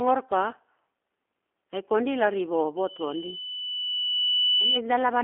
longor ka, ai kondi lari vovot kondi, ai mep dala wan